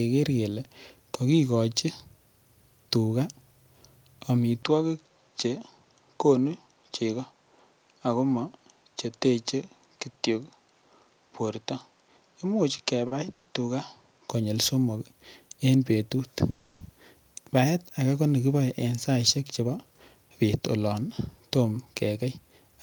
keker kele kakikochi tuga omitwokik che konu cheko akomacheteche kityo borto much kebai tuga konyul somok eng' betut baet age ko nekiboei eng' saishek chebo beet olon tom kekei